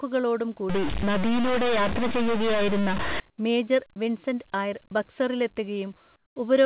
തോക്കുകളോടും കൂടി നദിയിലൂടെ യാത്രചെയ്യുകയായിരുന്ന മേജർ വിൻസെൻ്റ് ഐർ ബക്സറിലെത്തുകയും